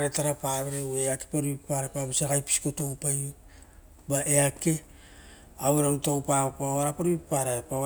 purapavere oo eakepa mipaparavere uva eake auero nitupa mipaparavere, varao oarapa mipaparae pao